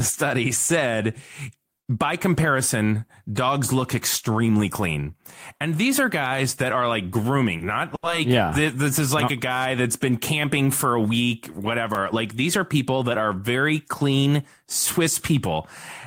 study said by comparison, dogs look extremely clean. And these are guys that are like grooming, not like yeah. th- this is like a guy that's been camping for a week, whatever. Like these are people that are very clean Swiss people.